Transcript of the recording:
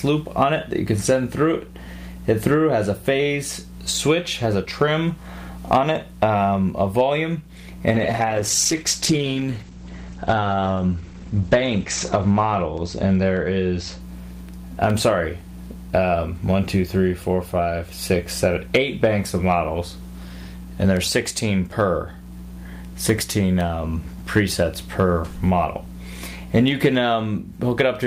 loop on it that you can send through it. It through has a phase switch, has a trim on it, um, a volume, and it has 16 um, banks of models, and there is I'm sorry, um, one, two, three, four, five, six, seven, eight banks of models, and there's 16 per, 16 um, presets per model. And you can um, hook it up to